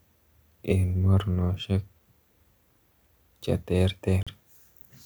en mornosiek Che terter